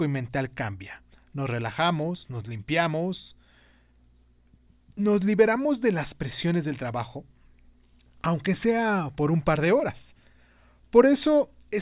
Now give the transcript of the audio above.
y mental cambia. Nos relajamos, nos limpiamos, nos liberamos de las presiones del trabajo, aunque sea por un par de horas. Por eso es